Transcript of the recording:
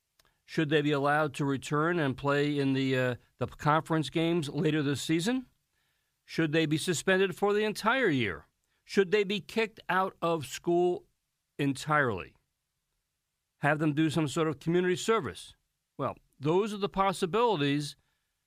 Should they be allowed to return and play in the, uh, the conference games later this season? Should they be suspended for the entire year? Should they be kicked out of school entirely? have them do some sort of community service. Well, those are the possibilities.